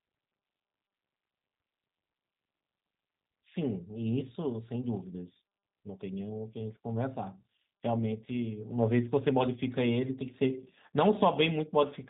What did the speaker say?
Sim, e isso sem dúvidas. Não tem nenhum que a gente conversar. Realmente, uma vez que você modifica ele, tem que ser não só bem muito